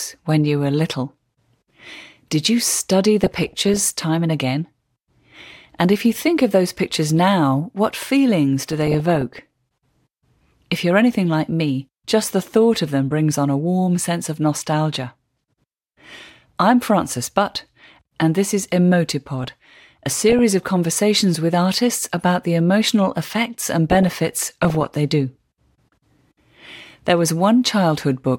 when you were little? Did you study the pictures time and again? And if you think of those pictures now, what feelings do they evoke? If you're anything like me, just the thought of them brings on a warm sense of nostalgia. I'm Francis Butt, and this is Emotipod, a series of conversations with artists about the emotional effects and benefits of what they do. There was one childhood book